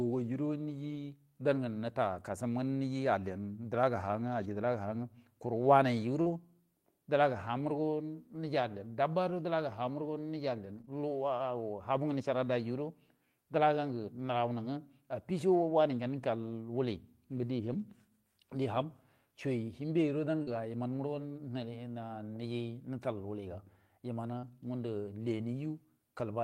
kuron ngudo netti kasam ga alliy dilage hamniro yelli dabba gudo di lagi ham wori naji alliyan dingi haburi nacara daiwado dilagan nge aro dairam affico wanai nge wuli nga di him ham ciu hinbe gudo da yu imam hindu niji mital wudi gan iyiman go yuji loni yu kilbaiyon